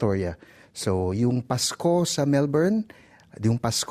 Victoria. So yung Pasko sa Melbourne, yung Pasko